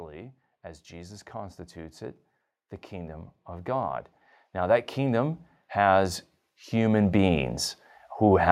as Jesus constitutes it, the kingdom of God. Now, that kingdom has human beings who